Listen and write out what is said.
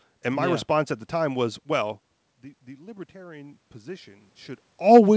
And my yeah. response at the time was, well, the, the libertarian position should always